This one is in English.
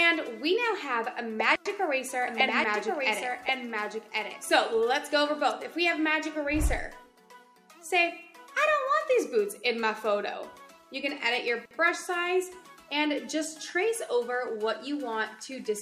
And we now have a magic eraser and magic edit. So let's go over both. If we have magic eraser, say, I don't want these boots in my photo. You can edit your brush size and just trace over what you want to